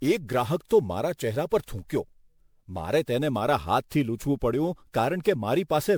એક ગ્રાહક તો મારા ચહેરા પર થૂંક્યો! મારે તેને મારા હાથથી લૂછવું પડ્યું કારણ કે મારી પાસે